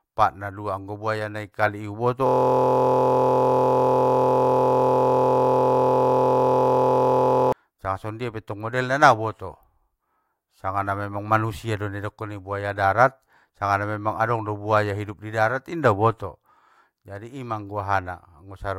patna dua. Anggo buaya nai kali iboto sanga songondia pe tong modelna nauboto, sanga na memang manusia do nai dokkon i buaya darat, sanga na memang adong do buaya hidup di darat, inda uboto. Jadi ima anggo ahana, anggo saro